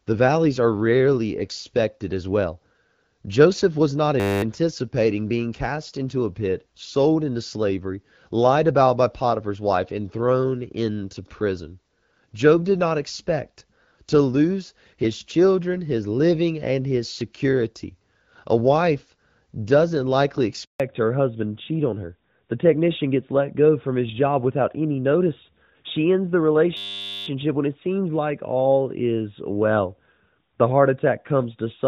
The valleys are rarely expected as well. Joseph was not anticipating being cast into a pit, sold into slavery, lied about by Potiphar's wife, and thrown into prison. Job did not expect to lose his children, his living, and his security. A wife doesn't likely expect her husband to cheat on her. The technician gets let go from his job without any notice. She ends the relationship when it seems like all is well. The heart attack comes to someone who eats